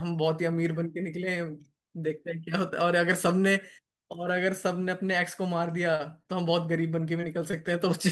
हम बहुत ही अमीर बन के निकले हैं देखते हैं क्या होता है और अगर सबने और अगर सबने अपने एक्स को मार दिया तो हम बहुत गरीब बन के भी निकल सकते हैं तो उस चीज